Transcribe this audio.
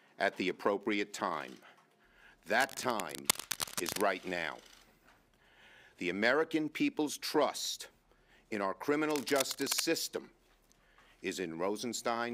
at the appropriate time. That time is right now the American people's trust in our criminal justice system is in Rosenstein's